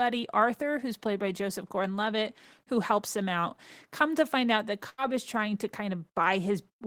buddy, Arthur, who's played by Joseph Gordon Levitt, who helps him out. Come to find out that Cobb is trying to kind of buy his